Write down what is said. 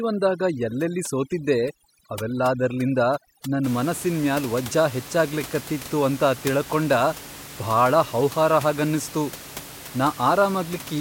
ಜೀವನ್ದಾಗ ಯಲ್ಲೆಲ್ಲಿ ಸೋತಿದ್ದೆ ಅವೆಲ್ಲಾದರ್ಲಿಂದ ನನ್ ಮನಸಿನ್ ಮ್ಯಾಲ್ ವಜ್ಝ ಹೆಚ್ಚಾಗ್ಲಿಕತ್ತಿತ್ತು ಅಂತ ತಿಳಕೊಂಡ ಭಾಳ ಹೌಹಾರ ಹಾಗನಸ್ತು. ನಾ ಆರಾಮಾಗ್ಲಿಕ್ಕಿ